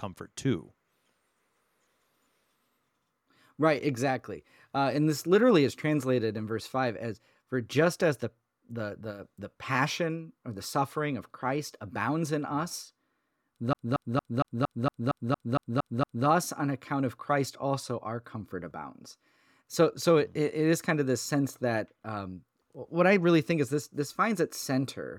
comfort too. Right, exactly. Uh, and this literally is translated in verse 5 as for just as the the the the passion or the suffering of Christ abounds in us, thus on account of Christ also our comfort abounds. So so mm-hmm. it, it is kind of this sense that um, what I really think is this this finds its center